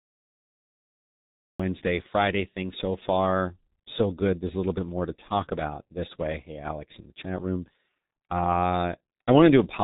Wednesday, Friday thing so far. So good. There's a little bit more to talk about this way. Hey, Alex in the chat room. Uh, I wanted to